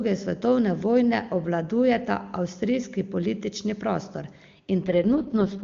svetovne vojne obvladujeta avstrijski politični prostor in trenutno